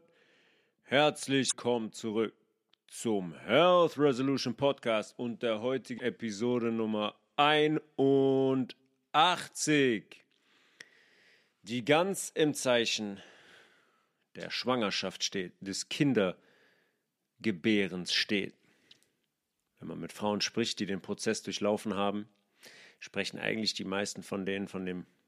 Herzlich willkommen zurück zum Health Resolution Podcast und der heutigen Episode Nummer 81. Die ganz im Zeichen der Schwangerschaft steht, des Kindergebärens steht. Wenn man mit Frauen spricht, die den Prozess durchlaufen haben, sprechen eigentlich die meisten von denen von dem